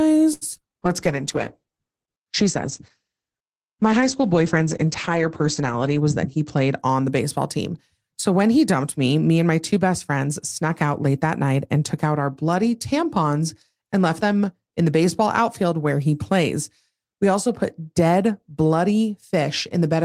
surprise. Let's get into it. She says, My high school boyfriend's entire personality was that he played on the baseball team. So when he dumped me, me and my two best friends snuck out late that night and took out our bloody tampons and left them in the baseball outfield where he plays. We also put dead, bloody fish in the bed